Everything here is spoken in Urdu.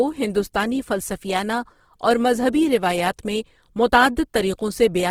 کو ہندوستانی فلسفیانہ اور مذہبی روایات میں متعدد طریقوں سے بیان